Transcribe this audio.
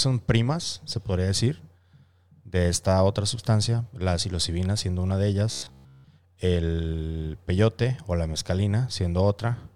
son primas, se podría decir, de esta otra sustancia, la psilocibina siendo una de ellas, el peyote o la mescalina siendo otra,